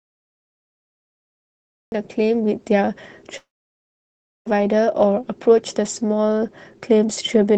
in A claim with their provider or approach the small claims tribunal